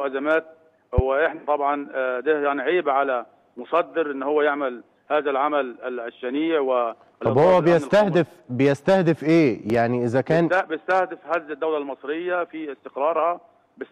ازمات واحنا طبعا ده يعني عيب على مصدر ان هو يعمل هذا العمل الشنيع و طب هو بيستهدف بيستهدف ايه يعني اذا كان بيستهدف هز الدوله المصريه في استقرارها